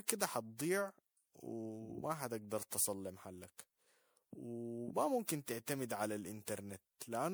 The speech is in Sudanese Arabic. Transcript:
كده حتضيع و ما حتقدر تصلي لي محلك و ما ممكن تعتمد على الانترنت،